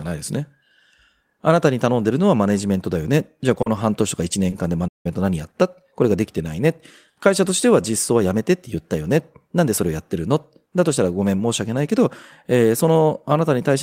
ないですね。あなたに頼んでるのはマネジメントだよね。じゃあこの半年とか1年間でマメント何やったこれができてないね。会社としては実装はやめてって言ったよね。なんでそれをやってるのだとしたらごめん申し訳ないけど、えー、そのあなたに対して